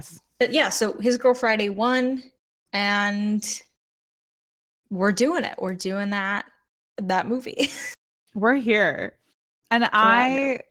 But yeah, so His Girl Friday won, and we're doing it. We're doing that that movie. we're here, and I